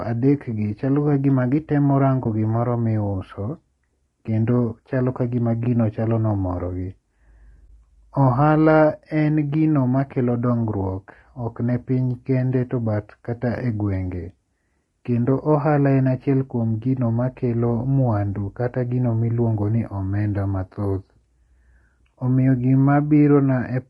adek gi chalo kagima gitemo rango gimoro ma iuso kendo chalo kagima gino chalo ni omorogi. Ohala en gino makelo dongruok ok ne piny kende to but kata e gwenge. Kendo ohala en achiel kuom gino makelo mwandu kata gino miluongo ni omenda mathoth. Omiyo gima biro na e